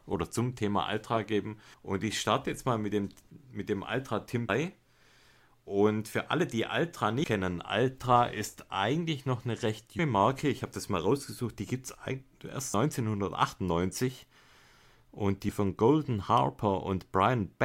oder zum Thema Altra geben. Und ich starte jetzt mal mit dem, mit dem Altra Tim 3. Und für alle, die Altra nicht kennen, Altra ist eigentlich noch eine recht junge Marke. Ich habe das mal rausgesucht. Die gibt es erst 1998. Und die von Golden Harper und Brian